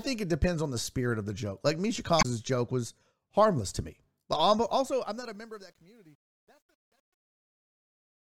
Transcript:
think it depends on the spirit of the joke. Like Misha Collins's joke was harmless to me also i'm not a member of that community that's the that's the tricky part about